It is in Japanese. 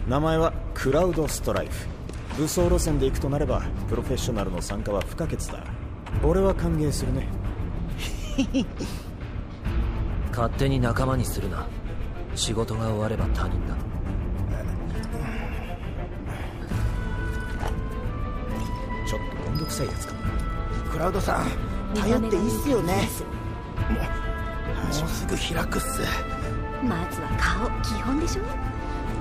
名前はクラウドストライフ武装路線で行くとなればプロフェッショナルの参加は不可欠だ俺は歓迎するね勝手に仲間にするな仕事が終われば他人だちょっと面倒くさいやつかクラウドさん頼っていいっすよねもうすぐ開くっすまずは顔基本でしょ